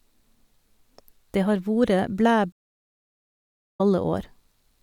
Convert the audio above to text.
Det har vore blæ, alle år.